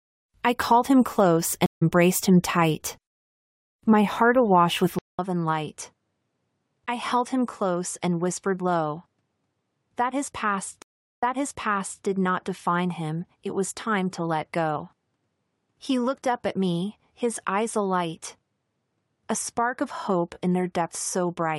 I called him close and embraced him tight. My heart awash with love and light. I held him close and whispered low. That his past did not define him, it was time to let go. He looked up at me, his eyes alight. A spark of hope in their depths so bright